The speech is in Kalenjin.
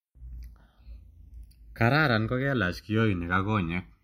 Kararn ko kelach kioinik ak konyek.